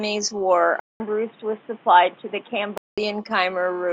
War, Armbrust was supplied to the Cambodian Khmer Rouge.